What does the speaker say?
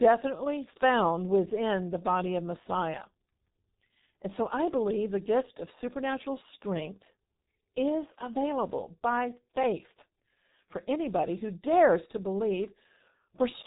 definitely found within the body of Messiah. And so I believe the gift of supernatural strength is available by faith for anybody who dares to believe for